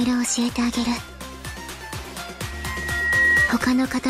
いろ教えてあげる他のカタ